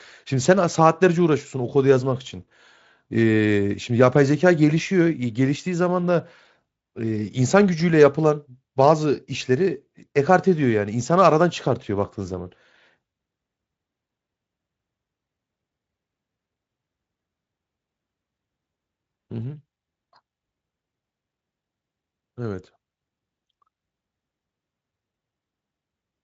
şimdi sen saatlerce uğraşıyorsun o kodu yazmak için. Eee, şimdi yapay zeka gelişiyor. E, Geliştiği zaman da e, insan gücüyle yapılan bazı işleri ekarte ediyor yani. İnsanı aradan çıkartıyor baktığın zaman. Hı hı. Evet.